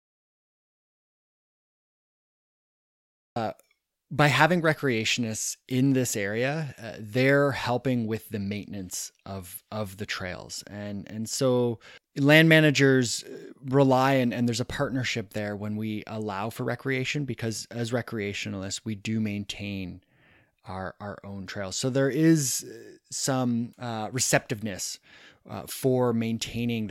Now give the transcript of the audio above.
uh, by having recreationists in this area, uh, they're helping with the maintenance of of the trails, and and so land managers uh, rely and, and there's a partnership there when we allow for recreation because as recreationalists we do maintain our our own trails, so there is uh, some uh, receptiveness uh, for maintaining